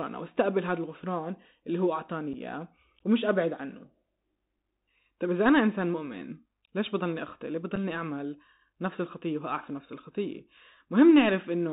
او استقبل هذا الغفران اللي هو اعطاني اياه ومش ابعد عنه طيب اذا انا انسان مؤمن ليش بضلني اخطئ ليه بضلني اعمل نفس الخطيه وهقع في نفس الخطيه مهم نعرف انه